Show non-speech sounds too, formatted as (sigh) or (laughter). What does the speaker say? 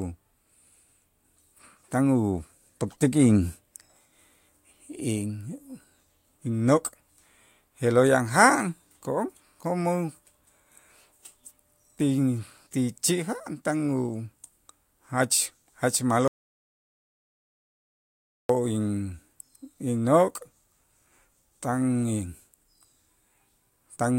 tan upoptik in- in (hesitation) innok' je'lo' yan ja', ko'on ko'on mu ti ti chi' ja' tan u jach ma'lo' inp'o' in- innok', tan in- tan